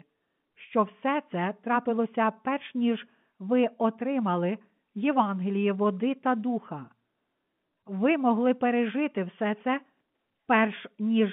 що все це трапилося перш ніж ви отримали Євангеліє води та духа. Ви могли пережити все це перш ніж